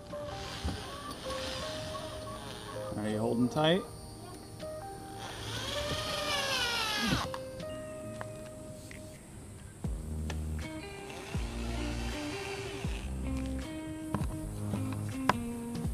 Are you holding tight?